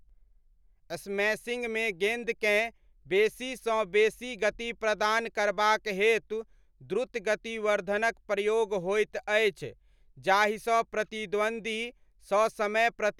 स्मैशिङ्गमे गेन्दकेँ बेसीसँ बेसी गति प्रदान करबाक हेतु द्रुत गतिवर्धनक प्रयोग होइत अछि जाहिसँ प्रतिद्वन्द्वी ससमय